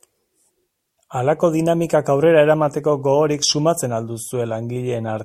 Halako dinamikak aurrera eramateko gogorik sumatzen al duzue langileen